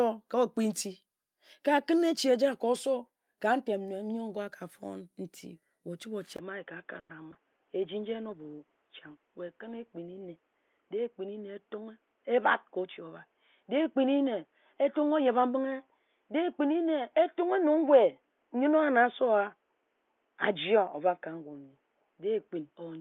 ka okpi nti, ka kǝn echi eja ka osor ka ntem nne nyor-ngo a ka fon nti, we ochib-ochie-ma-ye ka a-kat. Ejieh nji enob-o, chang. Kǝn ekpin-ni nne. De-e ekpin-ni nne etonghe ebhat ka ochi o-bha. De-e ekpin-ni nne etonghe oyeba-mbinge. De-e ekpin-ni etonghe nong nse-o-wa na nyen-o-wa a-ji-a o-bhag ka ngun nyi De-e ekpin or nti